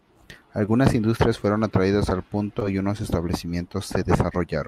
Algunas industrias fueron atraídas al punto y unos establecimientos se desarrollaron.